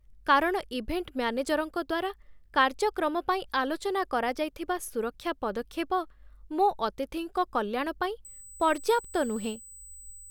କାରଣ ଇଭେଣ୍ଟ ମ୍ୟାନେଜର୍‌ଙ୍କ ଦ୍ୱାରା କାର୍ଯ୍ୟକ୍ରମ ପାଇଁ ଆଲୋଚନା କରାଯାଇଥିବା ସୁରକ୍ଷା ପଦକ୍ଷେପ ମୋ ଅତିଥିଙ୍କ କଲ୍ୟାଣ ପାଇଁ ପର୍ଯ୍ୟାପ୍ତ ନୁହେଁ।